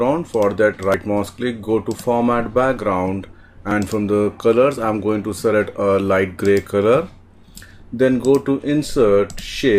For that right mouse click, go to format background and from the colors I'm going to select a light gray color. Then go to insert